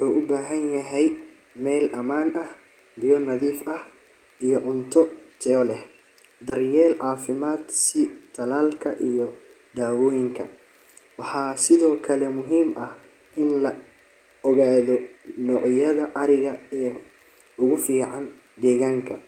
u baahan yahay meel ammaan ah, biyo nadiif ah, cunto tayo leh, iyo daryeel caafimaad sida tallaalka iyo daawooyinka. Waxaa sidoo kale muhiim ah in la ogaado noocyada ariga ee ugu fiican deegaanka